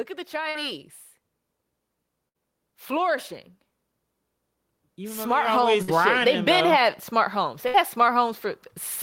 Look at the Chinese flourishing. smart homes and shit. They've been had smart homes. They had smart homes for se-